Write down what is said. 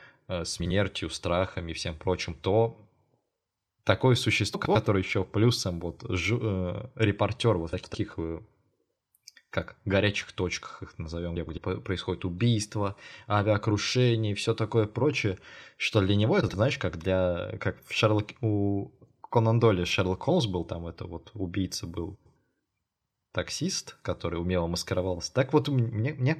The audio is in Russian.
э, смертью, страхами и всем прочим, то такое существо, которое еще плюсом вот ж, э, репортер вот в таких э, как горячих точках их назовем, где происходит убийство, авиакрушение и все такое прочее, что для него это, знаешь, как для как в Шерлоке у Конан Дойли Шерлок Холмс был там, это вот убийца был таксист, который умело маскировался. Так вот, мне, мне